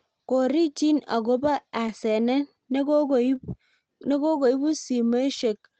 korichin akobo asenet nekokoibu simeshek